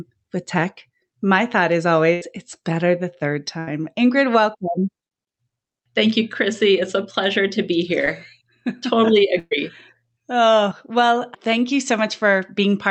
with tech, my thought is always it's better the third time. Ingrid, welcome. Thank you, Chrissy. It's a pleasure to be here. Totally agree. Oh, well, thank you so much for being part